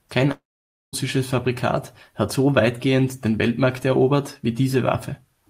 Kein russisches Fabrikat hat so weitgehend den Weltmarkt erobert wie diese Waffe.